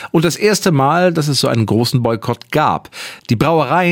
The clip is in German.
und das erste Mal, dass es so einen großen Boykott gab. Die Brauereien